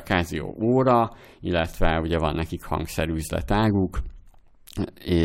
kázió óra, illetve ugye van nekik hangszerüzletáguk,